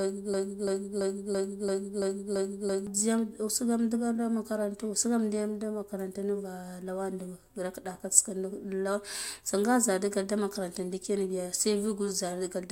ziyam usaganda digal makarantu usugam digil makaranta niva lawan duva grak dits kindo lawan tsaga zaka ɗeke digal ka makaranta se vigu zaro digalka